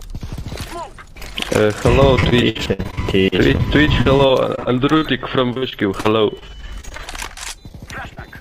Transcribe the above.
Uh, hello, Twitch. Twitch. Twitch. hello. Andrutik from Vishkiv, hello. Flashback.